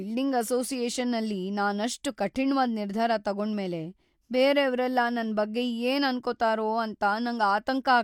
building ಅಸೋಸಿಯೇಷನಲ್ಲಿ ನಾನಷ್ಟ್‌ ಕಠಿಣ್ವಾದ್ ನಿರ್ಧಾರ ತಗೊಂಡ್ಮೇಲೆ ಬೇರೇವ್ರೆಲ್ಲ ನನ್ ಬಗ್ಗೆ ಏನ್ ಅನ್ಕೊತಾರೋ ಅಂತ ನಂಗ್ ಆತಂಕ